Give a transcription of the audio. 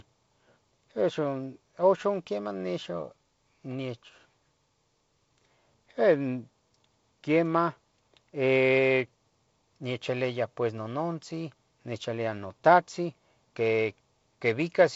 uxan uxan quiemah nixu niech, em quiemah eh nechilia pues nonontzi nechilia notahtzi, que que quibicas